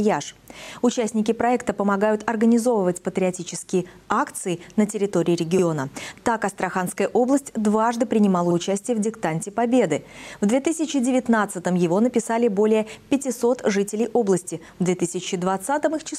Участники проекта помогают организовывать патриотические акции на территории региона. Так, Астраханская область дважды принимала участие в «Диктанте Победы». В 2019-м его написали более 500 жителей области. В 2020-м их число